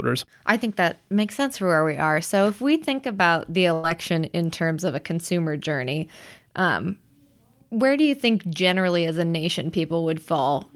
voters. I think that makes sense for where we are. So if we think about the election in terms of a consumer journey, um, where do you think generally as a nation people would fall